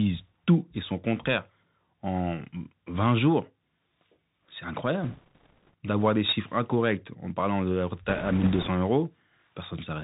disent tout et son contraires en 20 jours. C'est incroyable. D'avoir des chiffres incorrects en parlant de la à 1200 euros, personne ne s'arrête